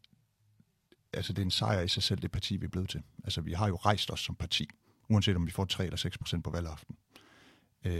altså det er en sejr i sig selv, det parti, vi er blevet til. Altså vi har jo rejst os som parti, uanset om vi får 3 eller 6 procent på valgaften.